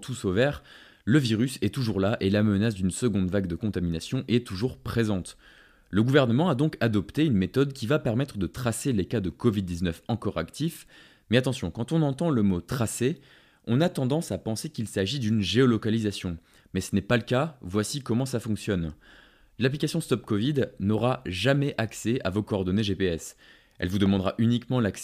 tous au vert, le virus est toujours là et la menace d'une seconde vague de contamination est toujours présente. Le gouvernement a donc adopté une méthode qui va permettre de tracer les cas de Covid-19 encore actifs, mais attention, quand on entend le mot tracer, on a tendance à penser qu'il s'agit d'une géolocalisation, mais ce n'est pas le cas, voici comment ça fonctionne. L'application Stop Covid n'aura jamais accès à vos coordonnées GPS. Elle vous demandera uniquement l'accès